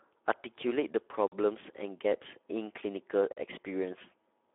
articulate the problems and gaps in clinical experience